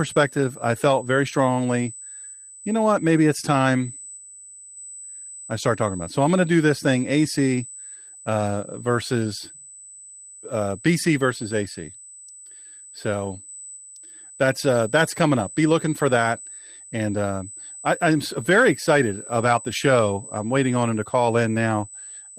perspective, I felt very strongly, you know what, maybe it's time I start talking about. It. So I'm going to do this thing AC uh, versus uh, BC versus AC. So that's uh that's coming up. Be looking for that. And uh, I, am very excited about the show. I'm waiting on him to call in now.